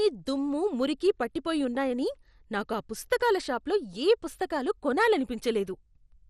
అన్నీదుమ్ము, మురికి పట్టిపోయి ఉన్నాయని నాకు ఆ పుస్తకాల షాప్లో ఏ పుస్తకాలు కొనాలనిపించలేదు.